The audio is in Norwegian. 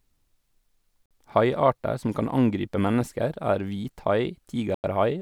Haiarter som kan angripe mennesker er hvithai, tigerhai